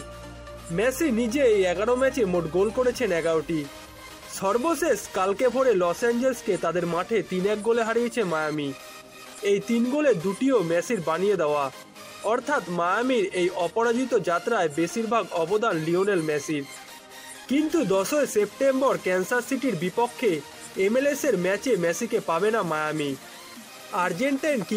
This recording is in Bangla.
মেসি নিজে এই এগারো ম্যাচে মোট গোল করেছেন এগারোটি সর্বশেষ কালকে ভোরে লস অ্যাঞ্জেলসকে তাদের মাঠে তিন এক গোলে হারিয়েছে মায়ামি এই তিন গোলে দুটিও মেসির বানিয়ে দেওয়া অর্থাৎ মায়ামির এই অপরাজিত যাত্রায় বেশিরভাগ অবদান লিওনেল মেসির কিন্তু দশই সেপ্টেম্বর ক্যান্সার সিটির বিপক্ষে এমএলএসের ম্যাচে মেসিকে পাবে না মায়ামি আর্জেন্টাইন